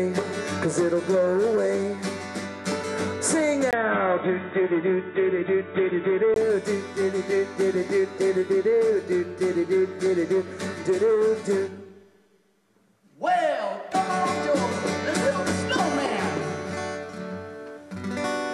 cause it'll blow away. Sing now!